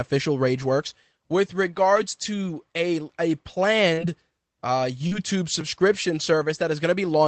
Official Rageworks, with regards to a, a planned uh, YouTube subscription service that is going to be